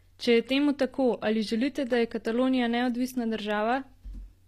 Če je temu tako, ali želite, da je Katalonija neodvisna država?